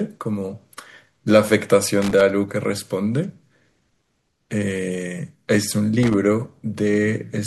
como la afectación de algo que responde. Eh, es un libro de